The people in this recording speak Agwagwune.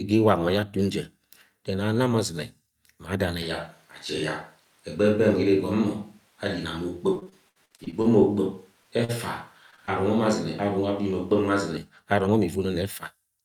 dem ana mo azine ma adana eyak aji eyak egbe beng iri gomo ayina ma okpɨ̃p ibo mo okpɨ̃p efa arongho mo azine arongho abi no-okpɨ̃p nwe azine arongo mo evononi efa